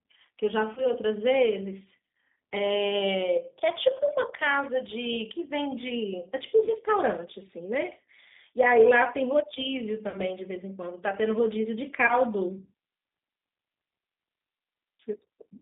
que eu já fui outras vezes, é, que é tipo uma casa de que vende, é tipo um restaurante assim, né? E aí lá tem rodízio também de vez em quando. Tá tendo rodízio de caldo.